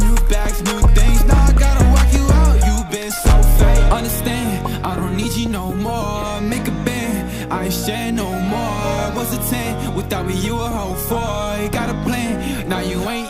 new bags, new things. Now I gotta walk you out, you been so fake. Understand, I don't need you no more. Make a band, I ain't sharing no more. What's a 10? Without me, you a whole four. got a plan, now you ain't